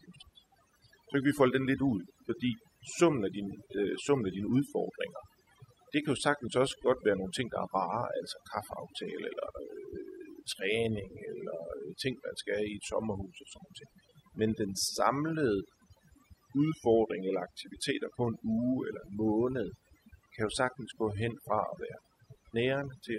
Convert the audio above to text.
stress. Så kan vi folde den lidt ud, fordi summen af dine, øh, summen af dine udfordringer, det kan jo sagtens også godt være nogle ting, der er rare, altså kaffeaftale, eller øh, træning, eller øh, ting, man skal i et sommerhus og sådan nogle ting. Men den samlede udfordring eller aktiviteter på en uge eller en måned, kan jo sagtens gå hen fra at være nærende til